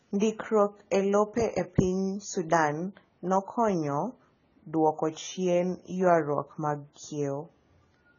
Ndikruok elope epiny Sudan nokonyo duoko chien yuaruok mag kiewo.